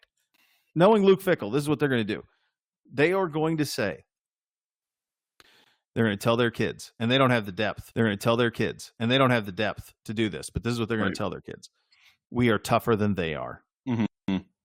Knowing Luke Fickell, this is what they're going to do. They are going to say they're going to tell their kids, and they don't have the depth to do this, but this is what they're going to tell their kids: we are tougher than they are.